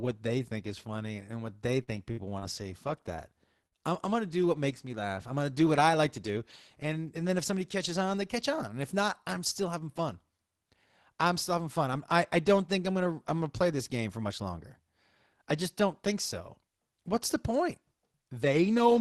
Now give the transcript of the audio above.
what they think is funny and what they think people want to see. Fuck that. I'm, I'm going to do what makes me laugh. I'm going to do what I like to do. And, and then if somebody catches on, they catch on. And if not, I'm still having fun. I'm still having fun. I'm, I, I don't think I'm going to, I'm going to play this game for much longer. I just don't think so. What's the point? They know